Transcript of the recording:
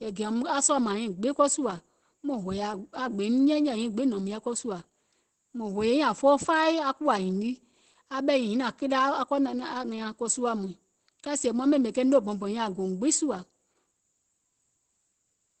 è gèùm aŋ sɔ̀ɔ̀mȧŋ nyiiŋ gbiŋ ko sùȧ, muŋ hòyȧ aŋ gbìiiŋ nyɛɛnyɛ̀ɛ̀ nyiiŋ gbiŋ nɔ̀ùm yɛi ko sùȧ, mùŋ hòyè nyiìŋ ȧŋ foo fai aŋ kùwȧ hììŋ lii, aŋ bɛ̀ nyiiŋ hiŋ nȧŋ kile aŋ kɔɔ̀ nanȧŋ nyaŋ ko suȧ muìŋ, kɛɛ sèé maŋ ɓèmè ke noo bɔuŋ bɔ̀ùŋ yii ké gèùm aŋ gbi sùȧ,